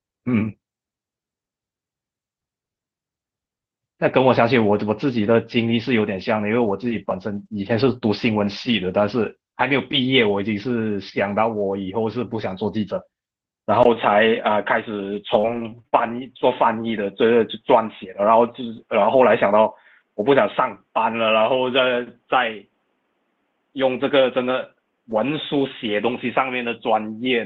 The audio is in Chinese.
嗯。那跟我想起我我自己的经历是有点像的，因为我自己本身以前是读新闻系的，但是还没有毕业，我已经是想到我以后是不想做记者，然后才啊、呃开始从翻译做翻译的这就撰写的，然后就是然后后来想到我不想上班了，然后再再用这个真的文书写东西上面的专业呢